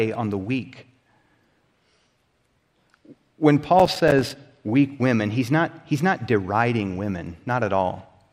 on the weak. When Paul says weak women, he's not, he's not deriding women, not at all.